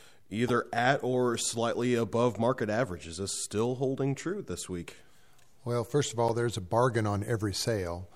either at or slightly above market average. Is this still holding true this week? Well, first of all, there's a bargain on every sale.